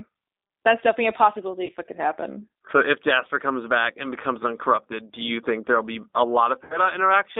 That's definitely a possibility if it could happen. So, if Jasper comes back and becomes uncorrupted, do you think there'll be a lot of Peridot interaction,